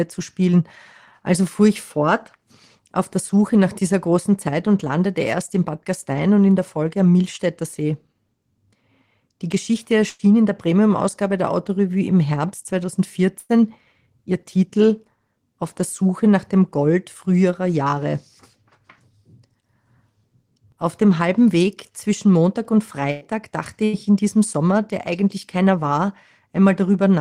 zu spielen. Also fuhr ich fort auf der Suche nach dieser großen Zeit und landete erst in Bad Gastein und in der Folge am Milstädter See. Die Geschichte erschien in der Premium-Ausgabe der Autorevue im Herbst 2014. Ihr Titel Auf der Suche nach dem Gold früherer Jahre. Auf dem halben Weg zwischen Montag und Freitag dachte ich in diesem Sommer, der eigentlich keiner war, einmal darüber